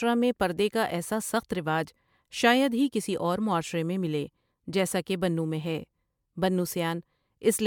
میں پردے کا ایسا سخت رواج شاید ہی کسی اور معاشرے میں ملے جیسا کہ بنوں میں ہے بنوسیان اس